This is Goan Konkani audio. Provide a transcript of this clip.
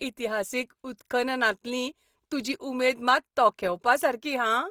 इतिहासीक उत्खननांतली तुजी उमेद मात तोखेवपासारकी, हां.